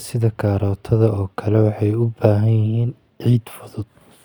sida karootada oo kale waxay u baahan yihiin ciid fudud.